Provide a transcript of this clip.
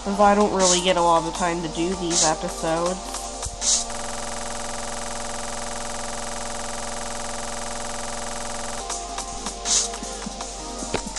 because I don't really get a lot of time to do these episodes.